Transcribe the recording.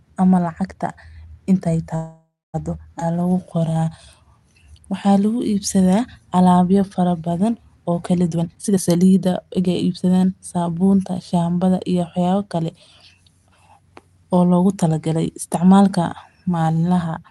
yaabaha aay gateen sida saliida shambaha